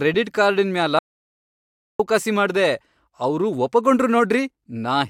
credit ಕಾರ್ಡಿನ್ ಮ್ಯಾಲ ಚೌಕಾಸಿ ಮಾಡ್ದೆ, ಅವ್ರು ಒಪಗೊಂಡ್ರು ನೋಡ್ರಿ, ನಾ